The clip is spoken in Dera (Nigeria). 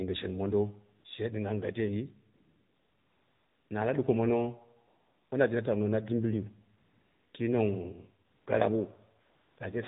yinge shen mondo, she ɗingannga ɗei? Na la ɗuko mono, wona jinda tamno na dimbɨriu, ki nongng garapu, na jinda